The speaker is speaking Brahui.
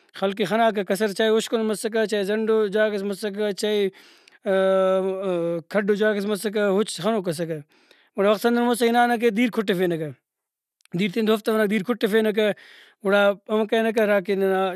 خلقے خناکہ کسر چائے اُشکنومسکہ چائے زنڈوجاگہس مسکہ چائے کھڈو جاگہس مسکہ اُچ خنوک اسکہ گڑا وختس ہندن مسکہ ہنانَکہ دیر کُٹفینَکہ دیر تینتو ہرفتونہ دیر کٹفینکہ گڑا امر کرینکہ ہرا کہ ننا